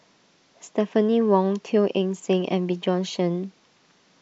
Stephanie Wong Teo Eng Seng and Bjorn Shen